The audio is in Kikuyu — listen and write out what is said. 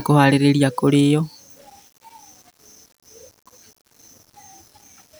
kũharĩria kũrĩo.